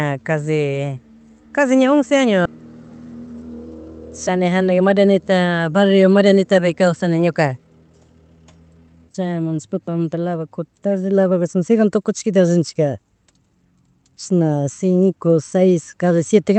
kashi, kashi ña once años Chani hanak Marianita barrio, Marianitave kawsani ñuka. Chay munashpaka tarde lavaboshta, segùn tukuchishata rinchika. Chishna cinco, seis cashi siete